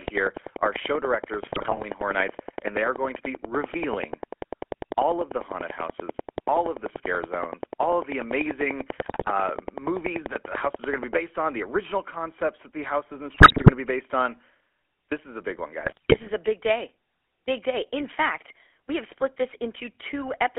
here, our show directors for Halloween Horror Nights, and they are going to be revealing all of the haunted houses, all of the scare zones, all of the amazing uh, movies that the houses are going to be based on, the original concepts that the houses and streets are going to be based on. This is a big one, guys. This is a big day. Big day. In fact, we have split this into two